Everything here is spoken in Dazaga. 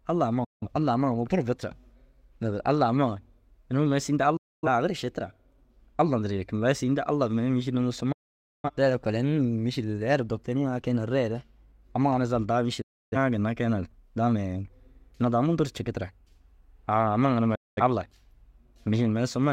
Alla ama Alla ama ŋa wo buru bu tira. Naazire Allai ama ŋa inuu mire sîin di Allamai agir ši tira. Alla ndirii jiki. Mire sîin du Alla mire mîšil unnu suma deree kole nirig yinii mîšil er dokte yiŋaa keene ru reere ama ginna zal daa mîšil hanayiŋaa ginna keener daa meen ina daa muntu ru ciki tira. Au ama ŋa na mire Allai mîšil mire suma